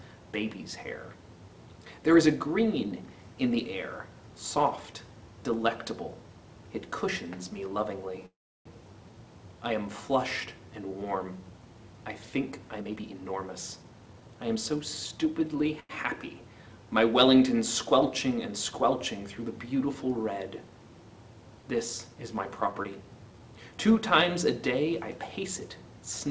baby's hair there is a green in the air, soft, delectable. It cushions me lovingly. I am flushed and warm. I think I may be enormous. I am so stupidly happy, my Wellington squelching and squelching through the beautiful red. This is my property. Two times a day I pace it,